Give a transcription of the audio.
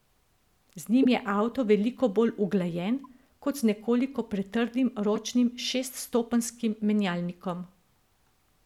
Z njim je avto veliko bolj uglajen, kot z nekoliko pretrdim ročnim šeststopenjskim menjalnikom.